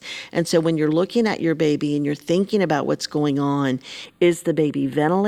And so, when you're looking at your baby and you're thinking about what's going on, is the baby